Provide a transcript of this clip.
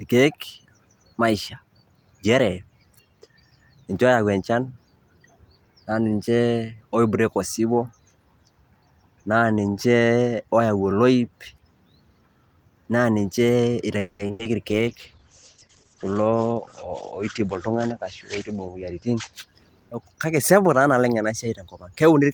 irkeek maisha, injere inje oyau enjan, naa ninje oibreak osiwuo, naa ninje oyau oloip, naa ninje itainyieki irkeek kulo oitibu iltung'anak ashu oitibu imoyiaritin, kake sapuk taa naleng' ena siai tenkop ang' keuni